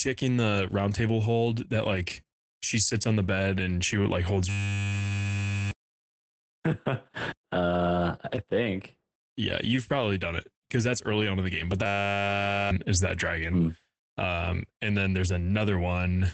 chick in the round table hold that like she sits on the bed and she like holds uh I think. Yeah, you've probably done it because that's early on in the game, but that's is that dragon. Mm. Um and then there's another one